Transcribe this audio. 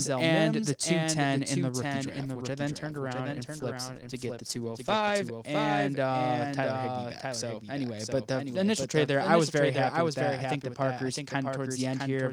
Denzel Mims, and the 210 in the rookie draft, which I then turned around and flipped to get the 205 and uh, Tyler Higbee back. So, anyway, but the initial trade there, I was very happy with that. I think that Parker's kind of towards the end here of